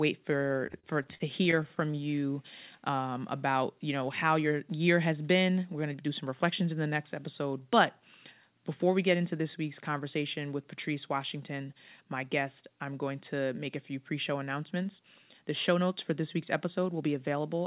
wait for for to hear from you um, about you know how your year has been. We're going to do some reflections in the next episode, but before we get into this week's conversation with Patrice Washington, my guest, I'm going to make a few pre-show announcements. The show notes for this week's episode will be available